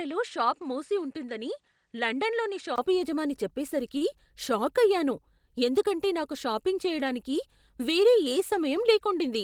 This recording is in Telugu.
షాప్ మూసి ఉంటుందని లండన్లోని షాప్ యజమాని చెప్పేసరికి షాక్ అయ్యాను ఎందుకంటే నాకు షాపింగ్ చేయడానికి వేరే ఏ సమయం లేకుండింది.